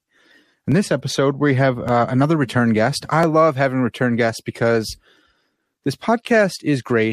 In this episode, we have uh, another return guest. I love having return guests because – this podcast is great.